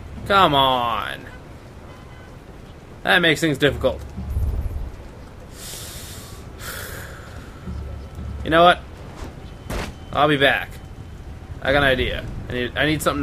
Come on. That makes things difficult. You know what? I'll be back. I got an idea. I need, I need something